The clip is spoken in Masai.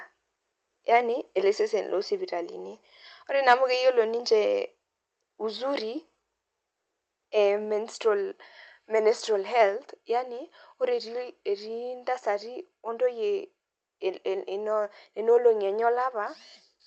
yaani ele sese loosipitalini ore naa amu keyiolo ninche uzuri e menstrual health yaani ore etii intasati ontoyie nena olong'i enye olapa